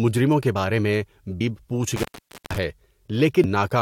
مجرموں کے بارے میں ترتیب پوچھ ہے لیکن ناکام